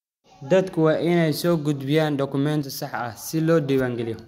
Dadku waa inay soo gudbiyaan dukumeenti sax ah si loo diiwaangeliyo.